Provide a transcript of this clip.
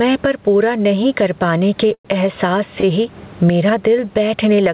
पर पूरा नहीं कर पाने के अहसास से ही मेरा दिल बैठने